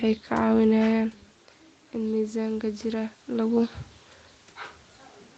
waxay kaa caawinayaan in miisaanka jirka lagu